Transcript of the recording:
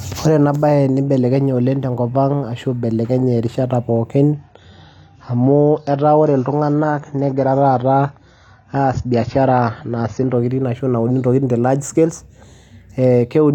Ore ena baye nibelekenye oleng' tenkop ang' ashu ibelekenye erishata pookin amu etaa ore iltung'anak negira taata aas biashara naasi ashu nauni ntokitin te large scales ee keuni